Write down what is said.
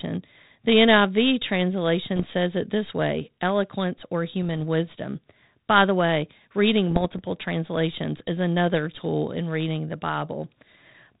The NIV translation says it this way eloquence or human wisdom. By the way, reading multiple translations is another tool in reading the Bible.